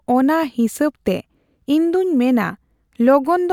ᱚᱱᱟ ᱦᱤᱥᱟᱹᱵ ᱛᱮ ᱤᱧᱫᱩᱧ ᱢᱮᱱᱟ ᱞᱚᱜᱚᱱ ᱫᱚ